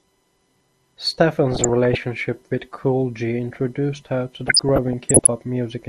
Steffans' relationship with Kool G introduced her to the growing Hip hop music